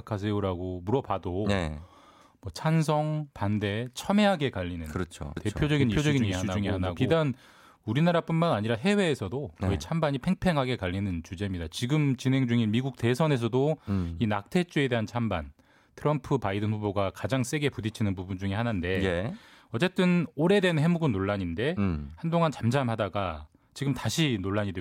생각하세요라고 물어봐도 네. 뭐 찬성 반대 첨예하게 갈리는 그렇죠. 대표적인 이슈 중의 하나고 뭐 비단 우리나라뿐만 아니라 해외에서도 네. 거의 네. 찬반이 팽팽하게 갈리는 주제입니다. 지금 진행 중인 미국 대선에서도 음. 이 낙태죄에 대한 찬반 트럼프 바이든 후보가 가장 세게 부딪히는 부분 중에 하나인데 예. 어쨌든 오래된 해묵은 논란인데 음. 한동안 잠잠하다가 지금 다시 논란이